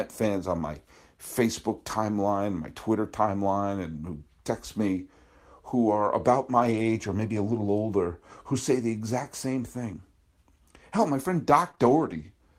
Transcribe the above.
fans on my Facebook timeline, my Twitter timeline, and who text me who are about my age or maybe a little older who say the exact same thing. Hell, my friend Doc Doherty,